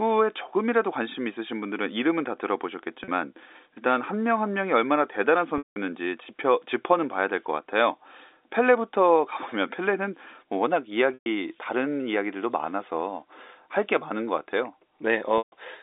축구에 조금이라도 관심이 있으신 분들은 이름은 다 들어보셨겠지만 일단 한 명한 한 명이 얼마나 대단한 선수였는지 짚어, 짚어는 봐야 될 것 같아요. 펠레부터 가보면 펠레는 뭐 워낙 이야기 다른 이야기들도 많아서 할 게 많은 것 같아요. 네, 어,